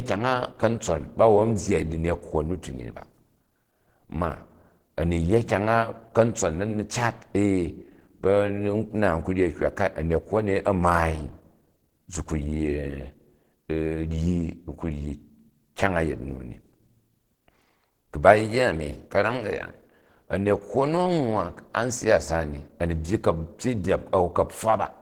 kyang a ka̱ntson ba won byyai chnekwo nu ti ni ba. Ma a̱ ni yya kya̱ng ka̱ntson na̱ ni cat ee ba na n ku ryi a̱ hywa ka a̱ne kwo a̱ni a̱ maai zi ku vyi kyang a yet nin ni. Ku ba yya ami ka̱ran ka̱yan a̱nekwo na a̱ nwwa a siyasa ni, a̱ in byye byep a̱u ka̱pfwo ba,